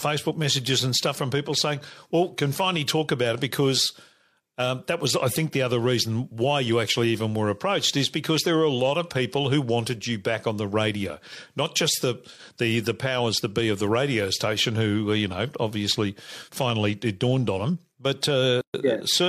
Facebook messages and stuff from people saying, well, can finally talk about it because um, that was, I think, the other reason why you actually even were approached is because there were a lot of people who wanted you back on the radio, not just the the the powers that be of the radio station who, you know, obviously finally it dawned on them, but uh, yeah. certainly